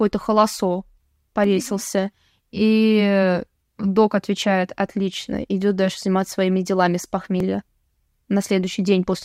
холосо повесился. И док отвечает, отлично, идет дальше заниматься своими делами с похмелья. На следующий день после